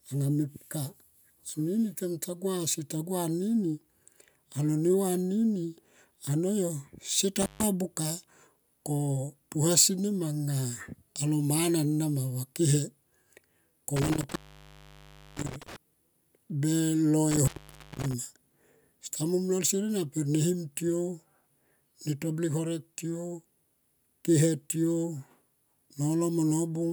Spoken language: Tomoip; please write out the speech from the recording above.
Anga mepka anini seta gua nini alo ne va nini anoyo seta buka ko puasi nema alo mana nama va kehe lol nima seta muom lol sier ena be ne him tiou ne toblik horek tiou kehe tiou nolo mo nobung